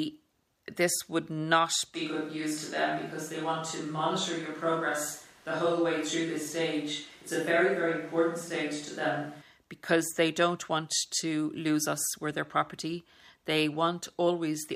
this would not be good news to them because they want to monitor your progress the whole way through this stage. It's a very, very important stage to them because they don't want to lose us. We're their property. They want always the